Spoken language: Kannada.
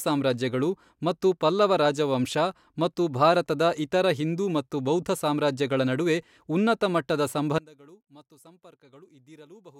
ಸಾಮ್ರಾಜ್ಯಗಳು ಮತ್ತು ಪಲ್ಲವ ರಾಜವಂಶ ಮತ್ತು ಭಾರತದ ಇತರ ಹಿಂದೂ ಮತ್ತು ಬೌದ್ಧ ಸಾಮ್ರಾಜ್ಯಗಳ ನಡುವೆ ಉನ್ನತ ಮಟ್ಟದ ಸಂಬಂಧಗಳು ಮತ್ತು ಸಂಪರ್ಕಗಳು ಇದ್ದಿರಲೂಬಹುದು.